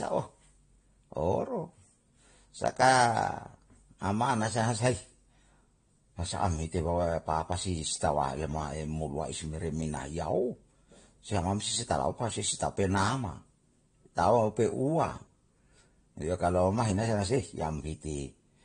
oro. Saka ama ana sahasa'i masa ameite wawaya papasi histawale moa ayemo rua ismere minaiya. Si anam sisi talaopa suitape naama, tao upe uwa. Iyo kalo mahinae henasei hiyam hike